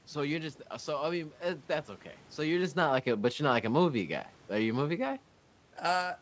So you're just uh, so I mean eh, that's okay. So you're just not like a but you're not like a movie guy. Are you a movie guy? Uh,